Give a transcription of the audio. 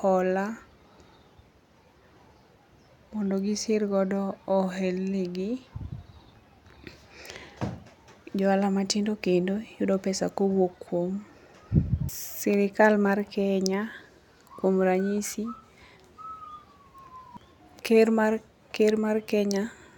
hola mondo gisir godo ohelnigi. Jo ohala matindo kendo yudo pesa kowuok kuom sirikal mar Kenya kuom ranyisi ker mar Kenya